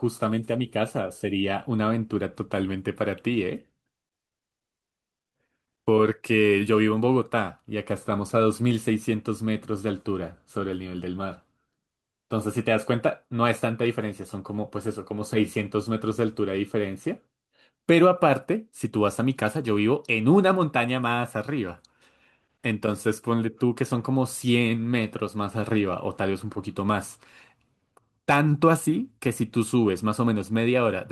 justamente a mi casa sería una aventura totalmente para ti, ¿eh? Porque yo vivo en Bogotá y acá estamos a 2.600 metros de altura sobre el nivel del mar. Entonces, si te das cuenta, no es tanta diferencia, son como, pues eso, como 600 metros de altura de diferencia. Pero aparte, si tú vas a mi casa, yo vivo en una montaña más arriba. Entonces, ponle tú que son como 100 metros más arriba, o tal vez un poquito más. Tanto así que si tú subes más o menos media hora